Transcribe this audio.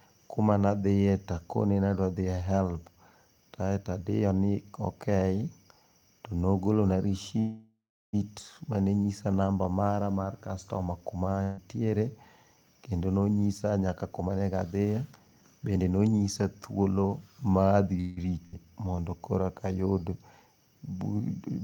kuma nadhiye takone ni HELB, kae to adiyo ni ok tonogolona risit manenyisa nambana mar kastama kuma nitiere, kendo nonyisa nyaka kuma onego adhiye. Bende nonyisa thuolo ma adhi rite mondo koro eka ayud